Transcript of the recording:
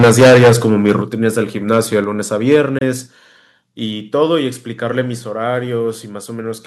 diarias como mis rutinas del gimnasio de lunes a viernes y todo y explicarle mis horarios y más o menos qué